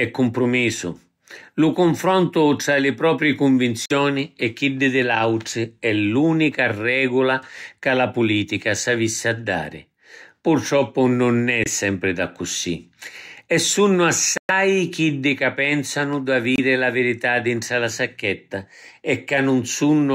è cumprumisu. Lu cunfrontu tra li propri cunvinzioni e chiddi di l’autri è l’unica regula ca la pulitica s’avissi a dari. Purtroppu nun è sempri daccussì e sunnu assai chiddi ca pensanu d’aviri la virità dintra la sacchetta e ca nun sunnu